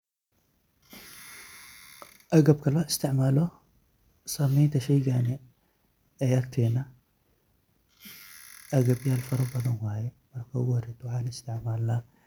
Akabka la isticmaloh sameeynta sheeygani akabyal farabadhan waye, marka waxa la isticmalah adiga